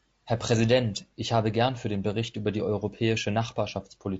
Herr Präsident! Ich habe gern für den Bericht über die Europäische Nachbarschaftspolitik